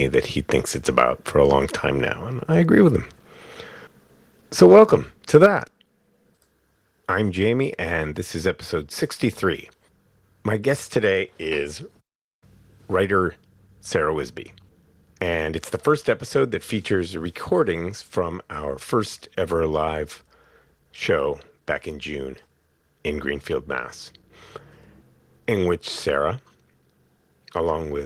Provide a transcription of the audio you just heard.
that he thinks it's about for a long time now, and I agree with him. So welcome to that. I'm Jamie, and this is episode 63. My guest today is writer Sarah Wisby, and it's the first episode that features recordings from our first ever live show back in June in Greenfield, Mass, in which Sarah, along